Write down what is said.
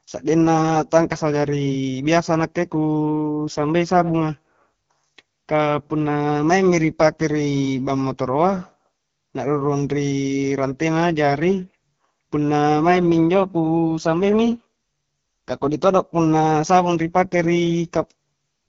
sa'genna tangkasa jari biasa nakke ku sambei sabunga ka punna maing mi ri pake ri bang motoroa na rurung ri rantena jari punna maingmi injo ku sambei mi ka kodi todo' punna sabung ri pake ri kap-kap